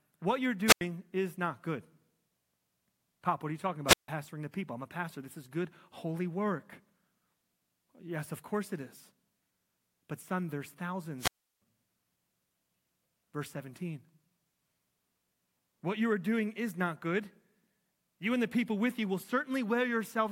what you're doing is not good. Pop, what are you talking about? pastoring the people. I'm a pastor. This is good, holy work. Yes, of course it is. But, son, there's thousands Verse 17 What you are doing is not good. You and the people with you will certainly wear yourselves